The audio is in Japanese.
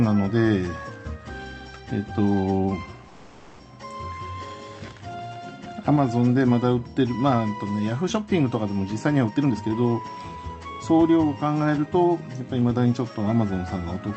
なので、えっと、アマゾンでまだ売ってる、まあ、あとね、ヤフーショッピングとかでも実際には売ってるんですけれど、送料を考えるとやっぱり未だにちょっと Amazon さんがお得